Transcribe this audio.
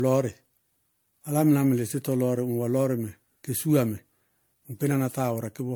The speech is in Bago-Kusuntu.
lɔɔrɩ, álámɩná mɩlɩsɩtɔ lɔɔrɩ ŋ wɛ lɔɔrɩ mɛ kesúwa mɛ, ŋ kpɩnaná táa wɛrɛkɩ bɔɔ,